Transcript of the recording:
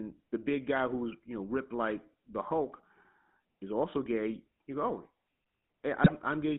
the big guy who's, you know, ripped like the Hulk is also gay, you go, oh, eh, I'm I'm gay